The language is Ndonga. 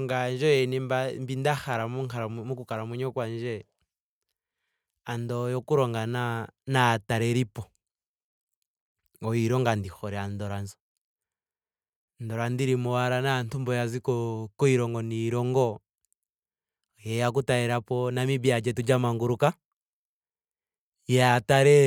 iilonga yandje mbi nda hala monkal moku kalamwenyo kwandje andola oyo ku longa naa- naatalelipo. Oyo iilonga ndi hole ando mbyo. Andola ndili ashike naantu mbo ya zi ko- kiilongo niilongo yeya oku talelapo namibia lyetu lya manguluka. ya tale